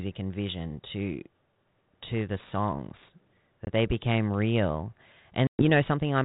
and vision to to the songs that they became real. And, you know, something I